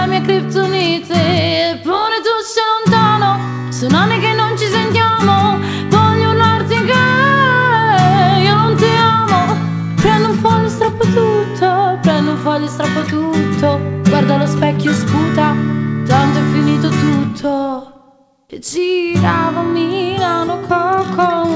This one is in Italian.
la mia criptonite, eppure tu sei lontano, sono anni che non ci sentiamo, voglio un'arte che io non ti amo, prendo un foglio e strappo tutto, prendo un foglio e strappo tutto, guarda lo specchio e sputa, tanto è finito tutto. E girava Milano con